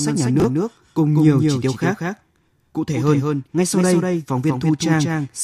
ngân sách nhà nước cùng nhiều chỉ tiêu khác. Cụ thể hơn, ngay sau đây, phóng viên Thu Trang